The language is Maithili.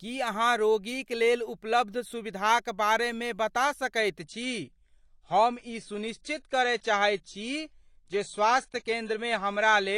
की अहाँ रोगीक लेल उपलब्ध सुविधाक बारेमे बता सकैत छी? हम ई सुनिश्चित करय चाहैत छी जे स्वास्थ्य केंद्रमे हमरालेल